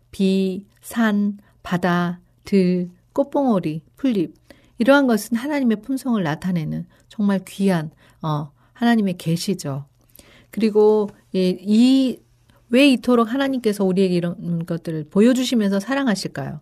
비, 산, 바다, 들, 꽃봉오리, 풀잎. 이러한 것은 하나님의 품성을 나타내는 정말 귀한 어, 하나님의 계시죠. 그리고 이 왜 이토록 하나님께서 우리에게 이런 것들을 보여주시면서 사랑하실까요?